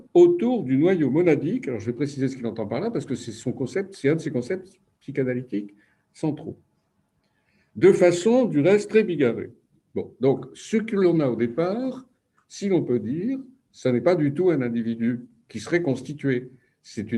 autour du noyau monadique. Alors, je vais préciser ce qu'il entend par là, parce que c'est son concept, c'est un de ses concepts psychanalytiques centraux. De façon, du reste, très bigarrée. Bon, donc, ce que l'on a au départ, si l'on peut dire, ça n'est pas du tout un individu qui serait constitué. C'est une